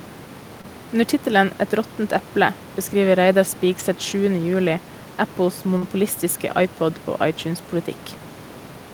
Under tittelen "Et råttent eple" beskriver Reidar Spigseth 7. juli Apples monopolistiske iPod- og iTunes-politikk.